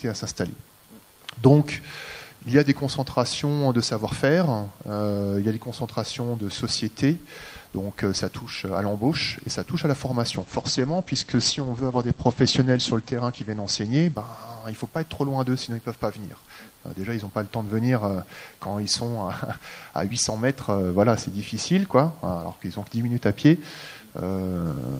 à s'installer. Donc, il y a des concentrations de savoir-faire, euh, il y a des concentrations de société, donc euh, ça touche à l'embauche et ça touche à la formation, forcément, puisque si on veut avoir des professionnels sur le terrain qui viennent enseigner, ben, il ne faut pas être trop loin d'eux, sinon ils ne peuvent pas venir. Euh, déjà, ils n'ont pas le temps de venir quand ils sont à 800 mètres. Voilà, c'est difficile, quoi. Hein, alors qu'ils ont que 10 minutes à pied. Euh,